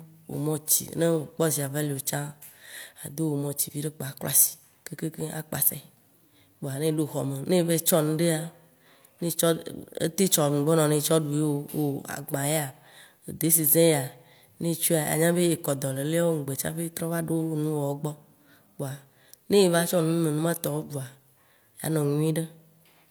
omotsi, ne mekpɔ javel o tsã, ado omo tsi viɖe kpoa aklɔ asi, keŋkeŋ kpoa akpasae. Kpoa ne eɖo xɔ me ne eva yi tsɔ nuɖea, eteŋ tsɔ nugbɔ nɔwo etsɔ ɖu ye o, agba ya, desize ya, anya be ye kɔ dɔleleawo ŋgbe tsaƒe trɔ va ɖo enuwoawo gbɔ. Kpoa ne ye va tsɔ nu nenema tɔwo ɖua, ya nɔ nyuiɖe.